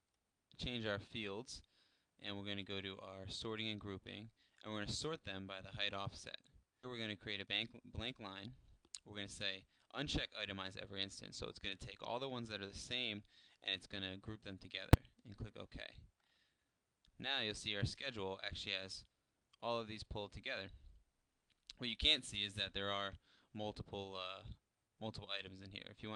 change our fields, and we're going to go to our sorting and grouping, and we're going to sort them by the height offset. we're going to create a bank, blank line. We're going to say uncheck itemize every instance. So it's going to take all the ones that are the same and it's going to group them together and click OK. Now you'll see our schedule actually has all of these pulled together. What you can't see is that there are multiple uh, multiple items in here. If you